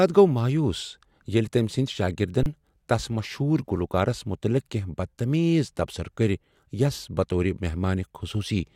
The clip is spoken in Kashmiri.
گو مویوٗس ییلہِ تمہِ سٕندِ شٲگِردن تس مشہوٗر گلوکارس متعلق کٮ۪نٛہہ بدتمیز تبصرٕ کٔرِ یس بطور مہمان خصوصی